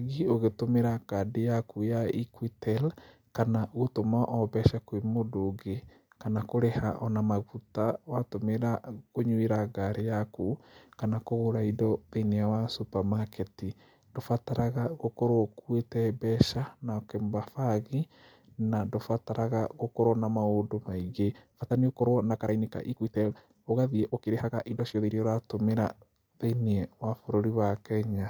bengi ũgĩtũmĩra kandi yaku ya Equitel, kana o gũtuma mbeca kwĩ mũndũ ũngĩ, kana kũrĩha ona maguta watũmĩra kũnywĩra ngari yaku, kana kũgũra indo thĩiniĩ wa supermarket, ndũbataraga gũkorwo ũkũĩte mbeca, na ndũbataraga gũkorwo na maũndũ maingĩ, bata nĩ ũkorwo na karaini ka Equitel ũgathiĩ ũkĩrĩhaga indo ciothe iria ũratũmĩra thĩiniĩ wa bũrũri wa Kenya.